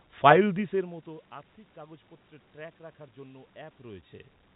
ফাইলদিসের মতো আর্থিক কাগজপত্রের ট্র্যাক রাখার জন্যও অ্যাপ রয়েছে।